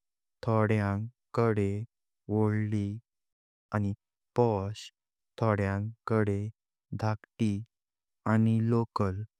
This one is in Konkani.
थोड्यांक कडे वडली आणी पोस थोड्यांक कडे धाकटी आणी लोकल